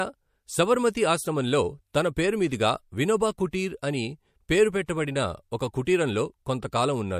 సబర్మతీ ఆశ్రమంలో తన పేరు మీదుగా 'వినోబా కుటీర్' అని పేరు పెట్టబడిన ఒక కుటీరంలో కొంతకాలం ఉన్నారు.